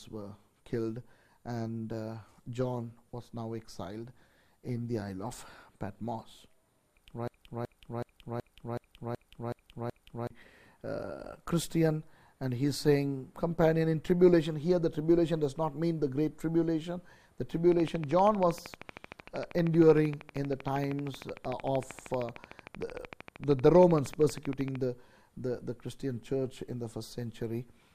were killed, and uh, John was now exiled in the Isle of Patmos. Right? uh, Christian, and he's saying, companion in tribulation. Here, the tribulation does not mean the great tribulation. The tribulation John was uh, enduring in the times uh, of uh, the, the, the Romans persecuting the the, the Christian church in the first century.